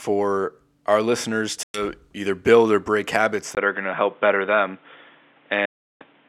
for our listeners to either build or break habits that are going to help better them. And